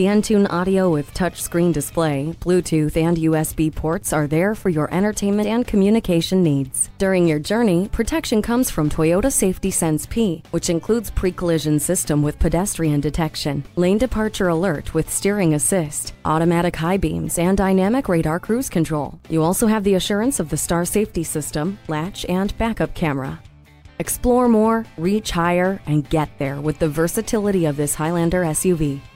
The Entune Audio with touchscreen display, Bluetooth, and USB ports are there for your entertainment and communication needs. During your journey, protection comes from Toyota Safety Sense P, which includes pre-collision system with pedestrian detection, lane departure alert with steering assist, automatic high beams, and dynamic radar cruise control. You also have the assurance of the star safety system, latch, and backup camera. Explore more, reach higher, and get there with the versatility of this Highlander SUV.